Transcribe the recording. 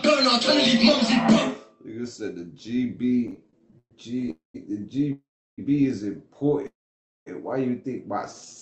now, trying to leave mums in bump. Like I said, the GB, G, the GB is important. Why you think my